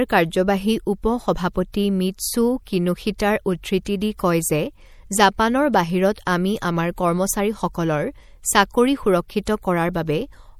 কাৰ্যবাহী উপ সভাপতি মিৎচুও কিনোশিতাৰ উদ্ধৃতি দি কয় যে জাপানৰ বাহিৰত আমি আমাৰ কৰ্মচাৰীসকলৰ চাকৰি সুৰক্ষিত কৰাৰ বাবে